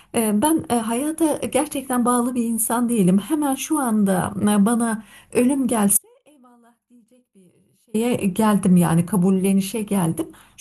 Ee, Ben e, hayata gerçekten bağlı bir insan değilim. Hemen şu anda e, bana ölüm gelse şeye geldim yani kabullenişe geldim.